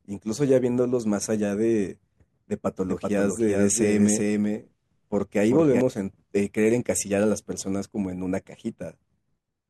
Incluso ya viéndolos más allá de, de patologías de DSM porque ahí volvemos a querer encasillar a las personas como en una cajita.